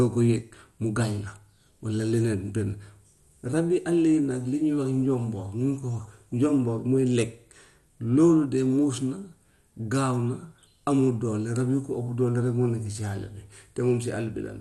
doo ko yëg mu gaañ la walla leneen dem. Rabi àll yi nag li ñuy wax njomboor lu ñu ko wax njomboor mooy lëg loolu de muus na, gaaw na, amul doole, rab yu ko ëpp doole rek ñoo nekk si àll bi, te moom si àll bi la